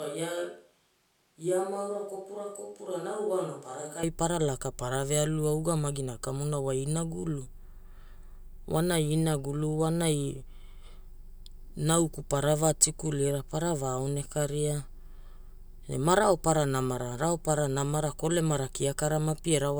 wa ia ma aura kopura kopura, na au wa anopara ka ai para laka para ve alu ao ugamagina kamuna wa inagulu. Wanai inagulu, nauku para va tikulira, para va aonekaria. Ne ma raopara namara, raopara namara kolemara kiakara ma pie